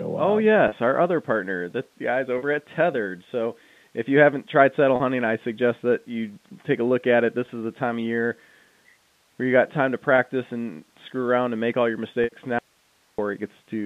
oh, Wild. Oh yes, our other partner, the, the guys over at Tethered. So if you haven't tried saddle hunting, I suggest that you take a look at it. This is the time of year where you got time to practice and screw around and make all your mistakes now before it gets